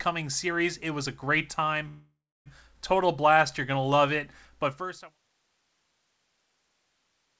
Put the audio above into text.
upcoming series. It was a great time, total blast. You're going to love it. But first, I want to mention our sponsor, rockauto.com.